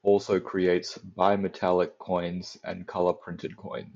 also creates bi-metallic coins, and colour printed coins.